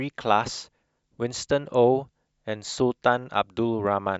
Klass Winston Oh and Sultan Abdul Rahman